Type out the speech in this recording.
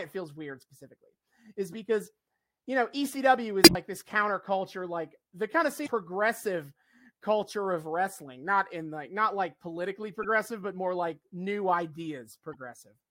it feels weird specifically is because, you know, ECW is like this counterculture, like the kind of seen progressive culture of wrestling, not in like, not like politically progressive, but more like new ideas progressive